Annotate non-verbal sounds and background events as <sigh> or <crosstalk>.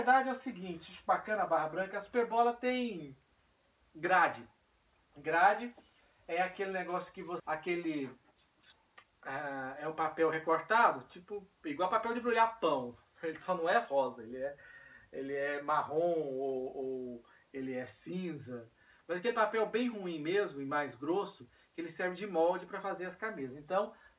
verdade é o seguinte, bacana a barra branca, a Superbola tem grade. Grade é aquele negócio que aquele, é, é o um papel recortado, tipo, igual papel de brulhar pão. <laughs> Ele só não é rosa, ele é, ele é marrom ou, ou ele é cinza. Mas aquele papel bem ruim mesmo e mais grosso, que ele serve de molde para fazer as camisas. Então,